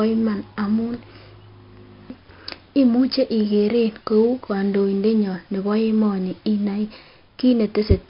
Iman amun imuche ikeren kou kondoindenyon nebo emoni inai kit netesetai